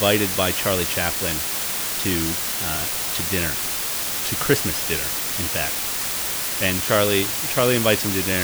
invited by Charlie Chaplin to uh, to dinner, to Christmas dinner, in fact. And Charlie Charlie invites him to dinner